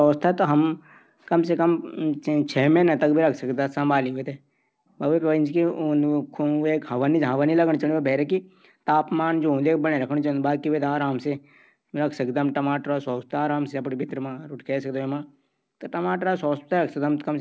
हवादार स्थान पर रखण पर भी कई महीनो तक चलै सकदा।